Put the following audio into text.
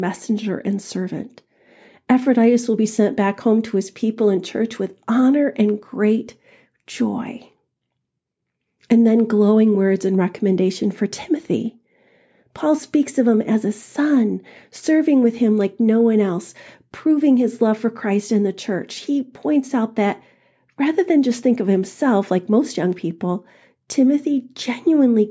messenger, and servant. Epaphroditus will be sent back home to his people and church with honor and great joy. And then glowing words and recommendation for Timothy. Paul speaks of him as a son, serving with him like no one else, proving his love for Christ and the church. He points out that rather than just think of himself like most young people, Timothy genuinely